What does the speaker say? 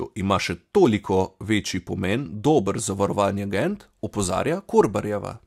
ima še toliko večji pomen dober zavarovalni agent, opozarja Korbarjeva.